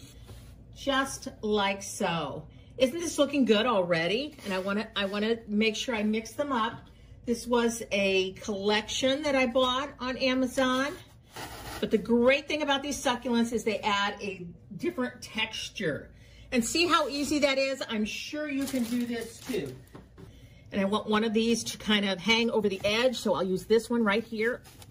just like so isn't this looking good already? And I wanna, I wanna make sure I mix them up. This was a collection that I bought on Amazon. But the great thing about these succulents is they add a different texture. And see how easy that is? I'm sure you can do this too. And I want one of these to kind of hang over the edge. So I'll use this one right here